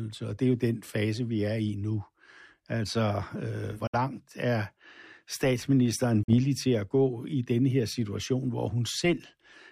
Og det er jo den fase, vi er i nu. Altså, øh, hvor langt er statsministeren villig til at gå i denne her situation, hvor hun selv